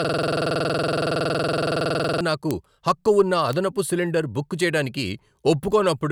నాకు హక్కు ఉన్న అదనపు సిలిండర్ బుక్ చేయడానికి ఒప్పుకోనప్పుడు